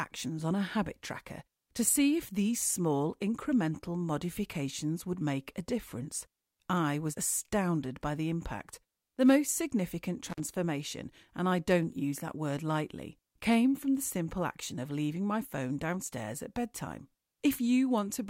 actions on a habit tracker to see if these small incremental modifications would make a difference. I was astounded by the impact. The most significant transformation, and I don't use that word lightly, came from the simple action of leaving my phone downstairs at bedtime. If you want to